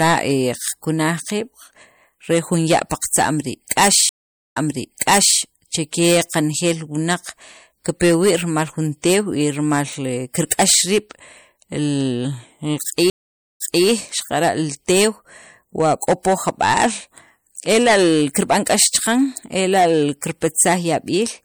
la' he qaqkunaj qiib', re jun ya' pi qatza'm rii', k'ax cheqe qenejeel li wunaq kipe wii', rimal jun teew y rimal he kirk'ax riib' li q'iij xaqara' li teew, wa k'o poon jab'al ela' l kirb'an k'ax chaqan ela' l kiretsaj yab'iil